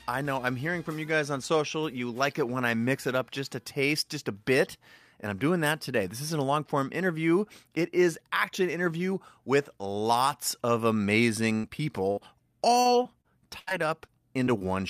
I know I'm hearing from you guys on social. You like it when I mix it up just a taste, just a bit. And I'm doing that today. This isn't a long form interview. It is actually an interview with lots of amazing people, all tied up into one